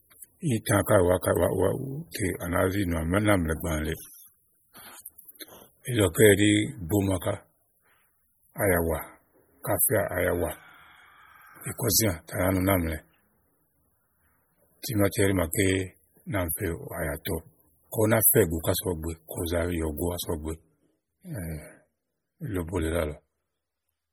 íga kaɖi wàá áŋka ɖòó tè à nàá zi nù amlɛ, náàmlɛ gbàa le. Elílɔké ɛɖí gbòóma ká. Àyàwà, ka à fɛà àyàwà ùú je kɔ zĩà tè à nàámlɛ timátì ɛɖí màaké na mi fè àyàtɔ, ka ú náfɛ̀ go ása ɔwɔ gbe, ú ná yɔ̀ go ása ɔwɔ gbe, ìlóbó lèe ɖáàlɔ.